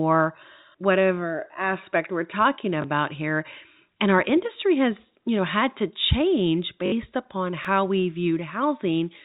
or whatever aspect we're talking about here and our industry has you know had to change based upon how we viewed housing